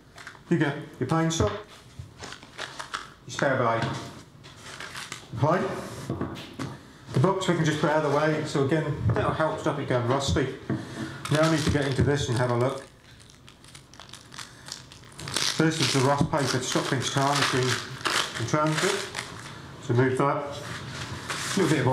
You get your paint shop, your spare blade, height, books we can just put out of the way, so again, that'll help stop it going rusty. Now I need to get into this and have a look. This is the rust paper to stop things tarnishing in transit. So move that. A little bit of